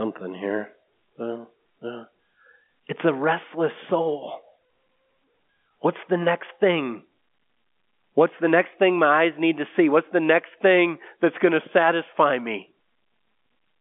something here. Uh, uh. It's a restless soul. What's the next thing? What's the next thing my eyes need to see? What's the next thing that's going to satisfy me?